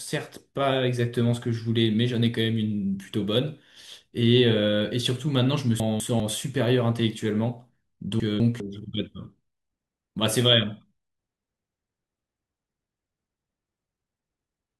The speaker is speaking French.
Certes, pas exactement ce que je voulais, mais j'en ai quand même une plutôt bonne. Et, euh, et surtout, maintenant, je me sens supérieur intellectuellement. Donc, euh, je regrette pas. Bah, c'est vrai. hein.